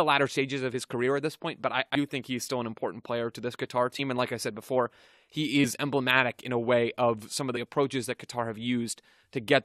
latter stages of his career at this point, but I, I do think he's still an important player to this Qatar team. And like I said before, he is emblematic in a way of some of approaches that Qatar have used to get